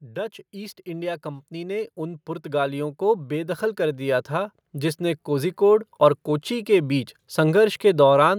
Dutch East India Company ने उन पुर्तगालियों को बेदखल कर दिया था जिसने कोझिकोड और कोच्चि के बीच संघर्ष के दौरान